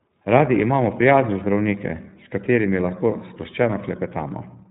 Radi imamo prijazne zdravnike, s katerimi lahko sproščeno klepetamo.